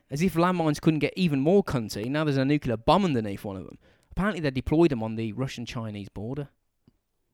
As if landmines couldn't get even more cunty, now there's a nuclear bomb underneath one of them. Apparently, they deployed them on the Russian Chinese border.